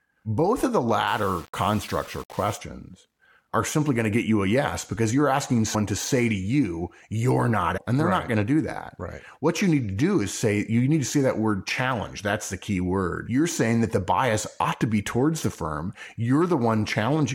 Both of the latter constructs or questions are simply going to get you a yes because you're asking someone to say to you, you're not And they're right. not going to do that. Right. What you need to do is say, you need to say that word challenge. That's the key word. You're saying that the bias ought to be towards the firm. You're the one challenging